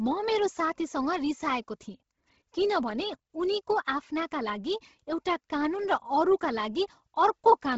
म मेरो साथीसँग रिसाएको थिएँ किनभने उनीको आफ्नाका लागि एउटा कानून र अरूका लागि अर्को